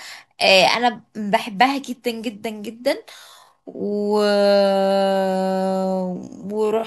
آه، انا بحبها جدا جدا جدا و...